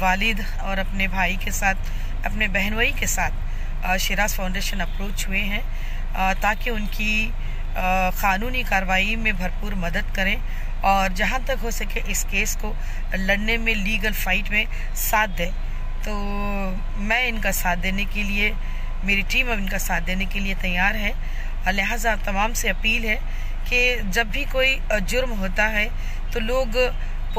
वालिद और अपने भाई के साथ अपने बहन वही के साथ शराज फाउंडेशन अप्रोच हुए हैं ताकि उनकी क़ानूनी कार्रवाई में भरपूर मदद करें और जहाँ तक हो सके इस केस को लड़ने में लीगल फाइट में साथ दें तो मैं इनका साथ देने के लिए मेरी टीम अब इनका साथ देने के लिए तैयार है लिहाजा तमाम से अपील है कि जब भी कोई जुर्म होता है तो लोग